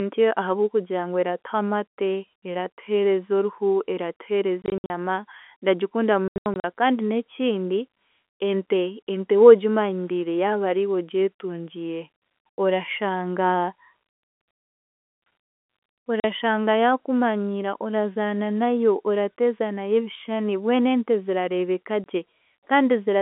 ente ahabw'okugira ngu eratuha amate, eratuheereza oruhu, eratuheereza enyama ndagikunda munonga kandi n'ekindi ente, ente w'okimanyiriire yaaba ariiwe ogyetungiire orashanga, orashanga yaakumanyira orazaana nayo orateeza nayo ebishani mbwenu ente zirareebeka gye kandi